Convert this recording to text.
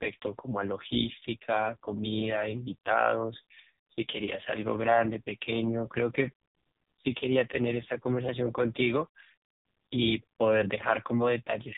respecto como a logística, comida, invitados? Si querías algo grande, pequeño, creo que sí quería tener esta conversación contigo y poder dejar como detalles